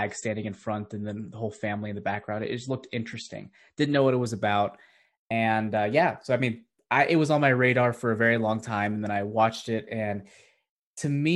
standing in front and then the whole family in the background, it just looked interesting. Didn't know what it was about. And uh, yeah, so I mean, I, it was on my radar for a very long time. And then I watched it and to me,